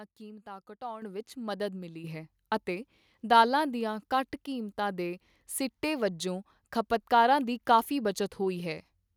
ਕੀਮਤਾਂ ਘਟਾਉਣ ਵਿੱਚ ਮਦਦ ਮਿਲੀ ਹੈ ਅਤੇ ਦਾਲ਼ਾਂ ਦੀਆਂ ਘੱਟ ਕੀਮਤਾਂ ਦੇ ਸਿੱਟੇ ਵਜੋਂ ਖਪਤਕਾਰਾਂ ਦੀ ਕਾਫ਼ੀ ਬਚਤ ਹੋਈ ਹੈ।